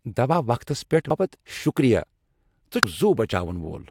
دوا وقتس پیٹھ باپت شُكریہ۔ ژٕ زُو بچاون وول ۔